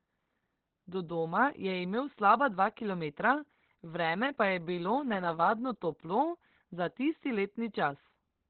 Do doma je imel slaba dva kilometra, vreme pa je bilo nenavadno toplo za tisti letni čas.